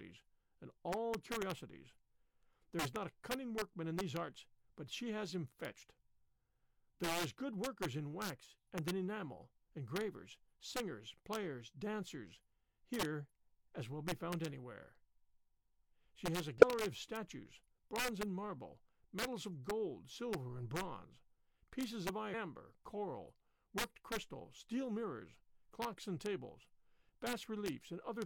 and all curiosities. There is not a cunning workman in these arts but she has him fetched. There are as good workers in wax and in enamel, engravers, singers, players, dancers, here as will be found anywhere. She has a gallery of statues, bronze and marble, medals of gold, silver, and bronze, pieces of ivory, amber, coral, worked crystal, steel mirrors, clocks and tables, bas reliefs, and other